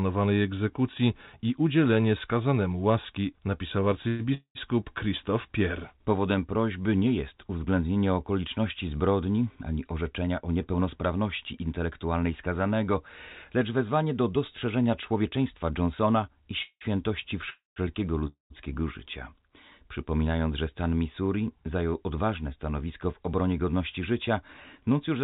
zaplanowanej egzekucji i udzielenie skazanemu łaski, napisał arcybiskup Krzysztof Pier. Powodem prośby nie jest uwzględnienie okoliczności zbrodni ani orzeczenia o niepełnosprawności intelektualnej skazanego, lecz wezwanie do dostrzeżenia człowieczeństwa Johnsona i świętości wszelkiego ludzkiego życia. Przypominając, że stan Missouri zajął odważne stanowisko w obronie godności życia, nuncjusz